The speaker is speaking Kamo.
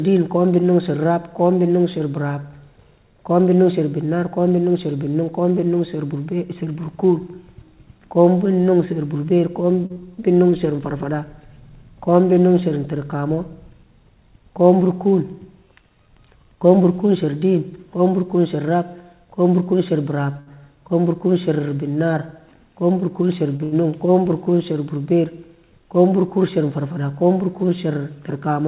shardin ko̱mbinnurgsherrab, ko̱mbinnung sherbirab, ko̱mbinnung sherbinnar ko̱mbinnung sherbinnung, ko̱mbinnong sherburkun, ko̱mbinnung sher burber ko̱mbinnung sherfafada, kombinnung shertikamo, ko̱m burkun ko̱mburkusher din, ko̱mburkun sher rab, ko̱mburkunsher birab ko̱mburkunsher binnar, ko̱mburkum sherbinnung, ko̱mbinnung sherburkun ko̱mburbersher. burbeer, kombinnung sher fafada, kom burkunsher tirlamo.